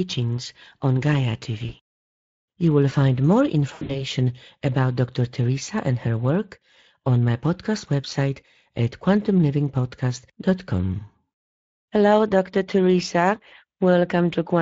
Teachings on Gaia TV. You will find more information about Dr. Theresa and her work on my podcast website at quantumlivingpodcast.com. Hello, Dr. Theresa. Welcome to